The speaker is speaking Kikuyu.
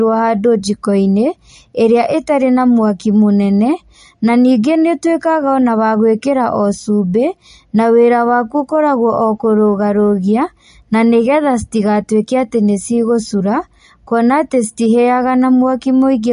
handũ njikoinĩ, ĩrĩa ĩtarĩ na mwaki mũnene, na ningĩ nĩũtũĩkaga ona wa gwĩkĩra o cumbi na wĩra waku ũkoragwo o kũrũgarũgia, na nĩgetha citigatuĩke atĩ nĩcigũcura, kuona atĩ citihĩaga na mwaki mũingĩ